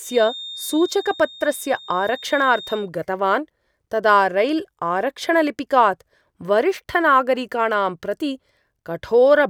सूचकपत्रस्य आरक्षणार्थं गतवान् तदा रैल्आरक्षणलिपिकात् वरिष्ठनागरिकाणां प्रति